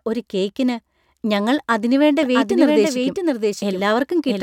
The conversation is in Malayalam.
ഒരു കേക്കിന്, ഞങ്ങൾ അതിനു വേണ്ട വെയിറ്റ് നിര്‍ദേശിക്കും. എല്ലാവർക്കും